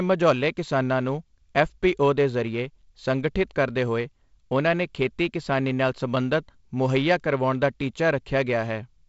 ਮਝੌਲੇ ਕਿਸਾਨਾਂ ਨੂੰ ਐੱਫਪੀਓ ਦੇ ਜ਼ਰੀਏ ਸੰਗਠਿਤ ਕਰਦੇ ਹੋਏ ਉਨ੍ਹਾਂ ਨੇ ਖੇਤੀ ਕਿਸਾਨੀ ਨਾਲ ਸੰਬੰਧਿਤ ਮੁਹੱਇਆ ਕਰਵਾਉਣ ਦਾ ਟੀਚਾ ਰੱਖਿਆ ਗਿਆ ਹੈ,